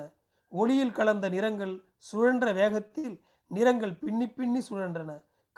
ஒளியில் கலந்த நிறங்கள் சுழன்ற வேகத்தில் நிறங்கள் பின்னி பின்னி சுழன்றன